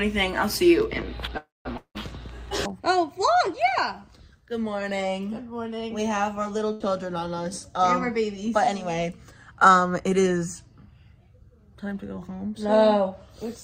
anything. I'll see you in the morning. Oh, vlog, yeah. Good morning. Good morning. We have our little children on us. Um, and we're babies. But anyway, um, it is time to go home. So no, it's